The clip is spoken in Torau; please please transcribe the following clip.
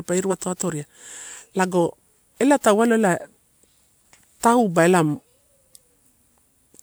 pa iru a toato ria. Lago ela tau aloa elae tauba ela,